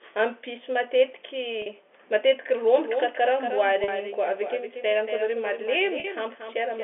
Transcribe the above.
Am'piso matetiky matetiky romotry karakaraha amboa regny igny koa avy akeo misy lerany koa zareo malemy tampoka tsy hay raha